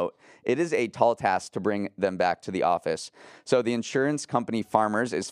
it is a tall task to bring them back to the office. So, the insurance company Farmers is